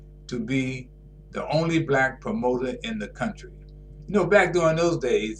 to be the only black promoter in the country. You know, back during those days,